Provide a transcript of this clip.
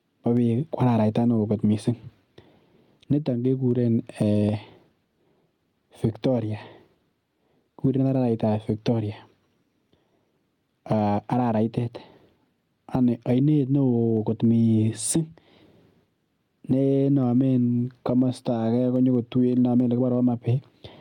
bo beek ko araraita neo kot mising. Nitok kikuren Victoria. Kiguren araraitab Victoria arararaitet, yaniainet neo kot mising ne namen komostage konyokotuya, inamen olekile Homabay,